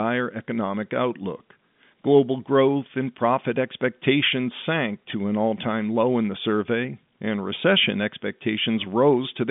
dire economic outlook. Global growth and profit expectations sank to an all time low in the survey, and recession expectations rose to